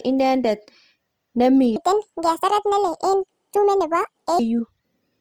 idetet ne miten ngeseret nelee en tume nepo AU